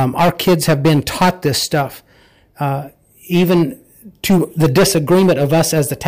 Um, our kids have been taught this stuff, uh, even to the disagreement of us as the